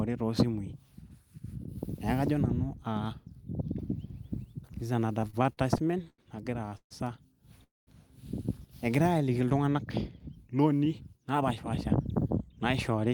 toosimui neeku kajo nanu uh advertisement nagira aasa egirae aliki iltung'anak iloni napaasha naishoori